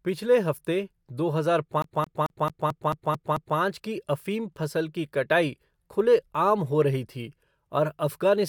पिछले हफ्ते, दो हजार पाँच की अफ़ीम फसल की कटाई खुले आम हो रही थी और अफ़गानिस्तान